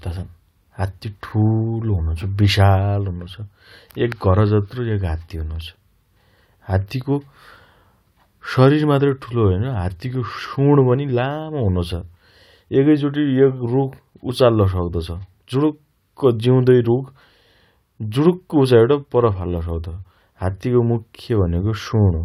छन् । हात्ति ठूलो हुनो छ । विशाल हुनो छ । एक घरजत्रो एक हात्ति हुनो छ । हात्तिको शरिर मात्रै ठूलो होइन हात्तिको सुँण पनि लामो हुनो छ । एकैचाटी एक रुख उचाल्ल सक्तो छ । जुरुक्क जिउँदै रुख जुरुक्क उचाइबट पर फाल्ल सक्तो छ । हात्तिको मुख्य भनेको सुँण हो